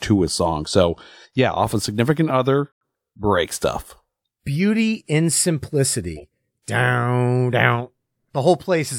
to a song. So, yeah, off a significant other, Break Stuff. Beauty in simplicity. Down, down. The whole place is